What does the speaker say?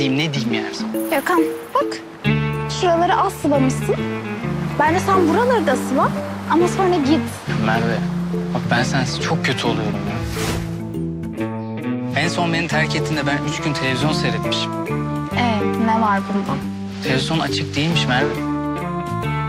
diyeyim ne diyeyim yani sana. Gökhan bak şuraları az sıvamışsın. de sen buraları da sıva ama sonra git. Merve bak ben sensiz çok kötü oluyorum ya. En son beni terk ettiğinde ben üç gün televizyon seyretmişim. Ee ne var bunda? Televizyon açık değilmiş Merve.